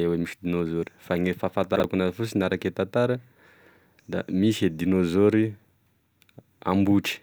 e misy dinôzôro fa gne fahafatarako anazy fosiny arake ny tantara da misy e dinôzoro ambotry